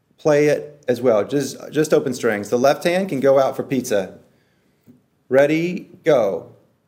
play it as well, just, just open strings. The left hand can go out for pizza. Ready, go.